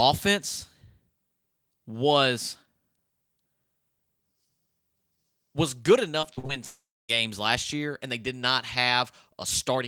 offense was was good enough to win games last year and they did not have a starting